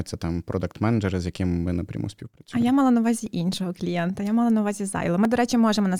там продакт-менеджери, з яким ми напряму співпрацюємо. А я мала на увазі іншого клієнта. Я мала на увазі зайло. Ми, до речі, можемо